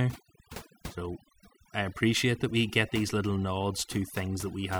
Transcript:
So I appreciate that we get these little nods to things that we had